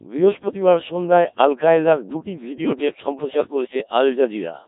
বৃহস্পতিবার সন্ধ্যায় আল কায়েদার দুটি ভিডিও টেপ সম্প্রচার করেছে আল জাজিরা।